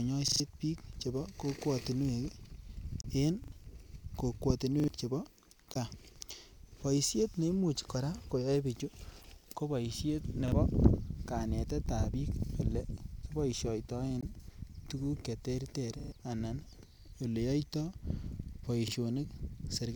konyoiset biik chebo kokwotinwek en kokwetinwek chebo gaa, boishet neimuch koraa koyoe bichu ko boishet nebo kanetetab biik ele kiboishoitoen tuguk che terter anan ole yoito boisionik